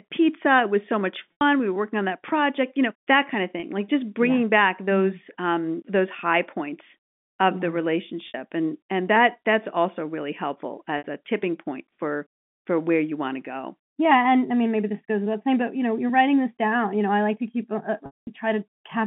pizza. It was so much fun. We were working on that project, you know, that kind of thing. Like just bringing yeah. back mm-hmm. those um, those high points of yeah. the mm-hmm. relationship, and and that that's also really helpful as a tipping point for for where you want to go. Yeah, and I mean, maybe this goes without saying, but you know, you're writing this down. You know, I like to keep uh, uh like to try to